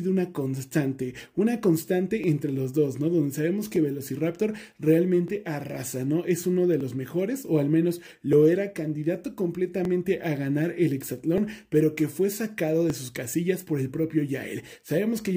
una constante, una constante entre los dos, ¿no? Donde sabemos que Velociraptor realmente arrasa, ¿no? Es uno de los mejores, o al menos lo era candidato completamente a ganar el hexatlón, pero que fue sacado de sus casillas por el propio Yael. Sabemos que